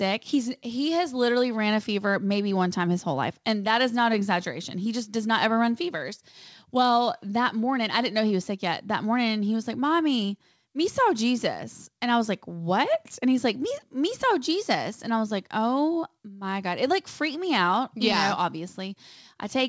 sick. He's he has literally ran a fever maybe one time his whole life, and that is not an exaggeration. He just does not ever run fevers. Well, that morning I didn't know he was sick yet. That morning he was like, "Mommy." Me saw Jesus. And I was like, what? And he's like, me, me saw Jesus. And I was like, oh my God. It like freaked me out. Yeah. Know, obviously. I take